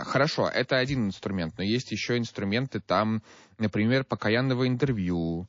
хорошо, это один инструмент, но есть еще инструменты там, например, покаянного интервью,